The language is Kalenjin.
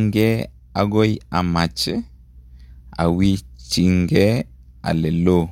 okoi amache awichinge ale loo